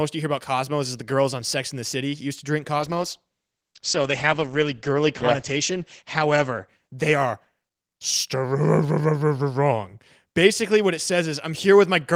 most you hear about Cosmos is the girls on Sex in the City used to drink Cosmos. So they have a really girly connotation. Yeah. However, they are wrong. Basically, what it says is I'm here with my